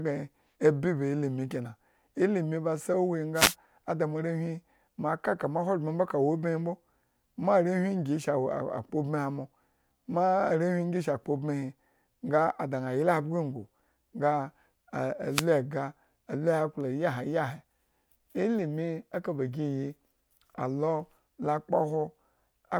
kage ubi ba ilimi kena, ilimi ba sa uwuhi nga a da moarewhi ma kama. Ahogbren mbo ka wo ubmihi mbo, ma are whi ngi awo shakpo ubmihi mo, ma arewhi ngi sa kpo ubmihi ada nga ña yi ta ahogbren nyi mbo, nga alu ega, alu yakplo yi heyi he, ilimi aka ba gi yi alo